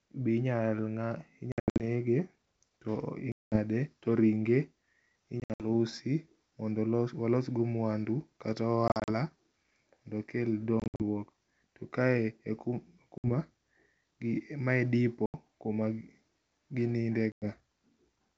,be inyal nege, to ingade, to ringe inyal usi mondo walos go mwandu kata ohala mondo okel dongruok. To kae ekuma, mae e dipo kuma gininde